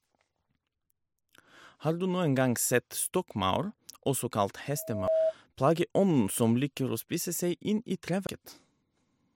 Har du noen gang sett stokkmaur, også kalt hestemaur, plageånden som liker å spise seg inn i treverket?